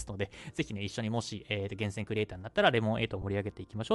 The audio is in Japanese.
すので、ぜひね、一緒にもし、えー、厳選クリエイターになったら、レモン8を盛り上げていきましょう